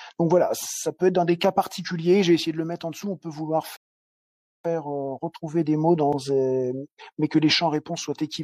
Donc voilà, ça peut être dans des cas particuliers. J'ai essayé de le mettre en dessous. On peut vouloir faire euh, retrouver des mots dans, euh, mais que les champs-réponses soient